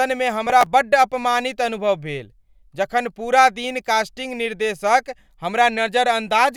हमरा बड्ड अपमानित अनुभव भेल जखन पूरा दिन कास्टिंग निर्देशक हमरा नजरअन्दाज